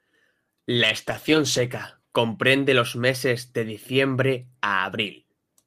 La estación seca comprende los meses de diciembre a abril.